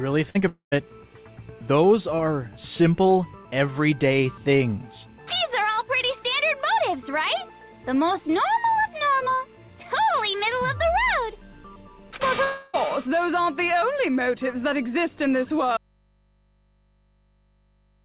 really think it, those are simple, everyday things. These are all pretty standard motives, right? The most normal of normal, totally middle of the road. But of course, those aren't the only motives that exist in this world. are